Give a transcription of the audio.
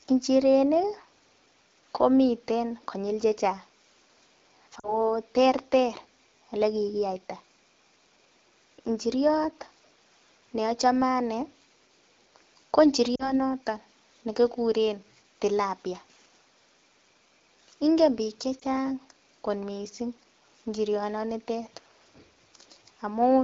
Nchirenik kii komiten konyil chechang terter ole kikiyaita , inchiriot neochome anee ko nchiriot noton nekikuren tilapia ngen bik chechang kot missing inchiriot non nitet amun